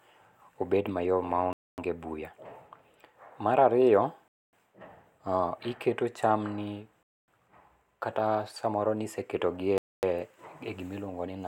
obed mayom maonge buya. Mar ariyo, iketo cham ni, kata samoro niseketo gi e gimi luongo ni